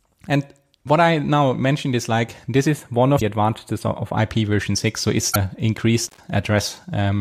and what I now mentioned is like this is one advantages of IP version six. So it's the increased address um,